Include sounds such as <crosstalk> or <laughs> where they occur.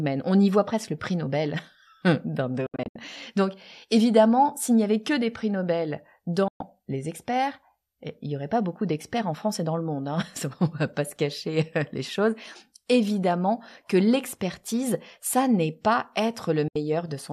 domaine. On y voit presque le prix Nobel <laughs> d'un domaine. Donc, évidemment, s'il n'y avait que des prix Nobel dans les experts, eh, il n'y aurait pas beaucoup d'experts en France et dans le monde, hein. <laughs> on va pas se cacher euh, les choses évidemment que l'expertise, ça n'est pas être le meilleur de son